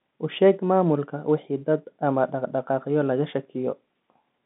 U sheeg maamulka wixii dad ama dhaqdhaqaaqyo laga shakiyo.